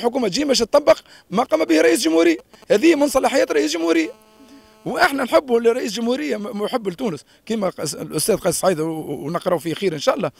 حكومه تجي باش تطبق ما قام به رئيس جمهوري، هذه من صلاحيات رئيس جمهوري. واحنا نحبوا لرئيس جمهوريه محب لتونس كما الاستاذ قيس سعيد ونقراو فيه خير ان شاء الله